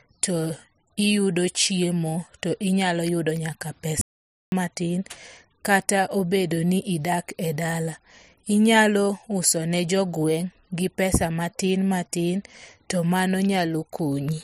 to iyudo chiemo, to inyalo yudo nyaka pesa matin. Kata obedo ni idak edala, inyalo uso ni jogweng' gi pesa matin matin, to mano nyalo konyi.